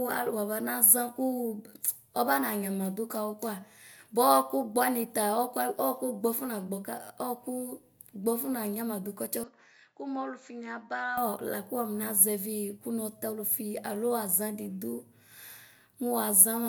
alʋ wabanaza kʋ ɔbananyamadʋ kawʋ bʋa ɔkʋgbɔ nita ɔkʋgbɔ afɔnagbɔ afɔnanya madʋ kɔtsɛ kʋmʋ ɔlʋfini aba lakʋ wafɔ mazɔvi kʋnɔ tɔlʋfi alo aza didʋ mʋ wazama